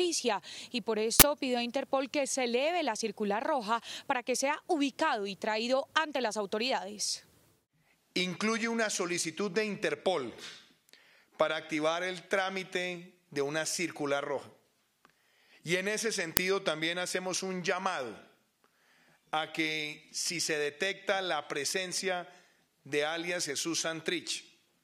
justicia y por esto pidió a Interpol que se eleve la circular roja para que sea ubicado y traído ante las autoridades. Incluye una solicitud de Interpol para activar el trámite de una circular roja. Y en ese sentido también hacemos un llamado a que si se detecta la presencia de alias Jesús Santrich